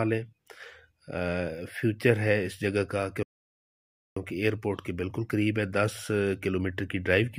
लें फ्यूचर है इस जगह का क्योंकि एयरपोर्ट के बिल्कुल करीब है दस किलोमीटर की ड्राइव के